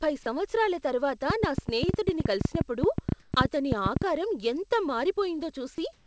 సంవత్సరాల తర్వాత నా స్నేహితుడిని కలిసినప్పుడు అతని ఆకారం ఎంత మారిపోయిందో చూసి